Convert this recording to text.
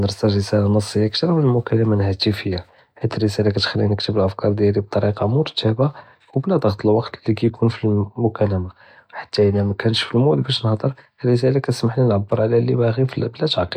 נארסל רסאלה נסיה אכתר מן אלמקאלמה אלתלפוניה, חית אלרסאלה כתחליני נכתב אלאפכאר דיאלי בטאריקה מרתבה ובלא דעט אלוואקט לי קיכון פי אלמקאלמה. חתא אידה מא קנטש פי אלמוד בש נהדר אלרסאלה כתסמיח לי נעבר עלא לי בג'י בלא תעקיד,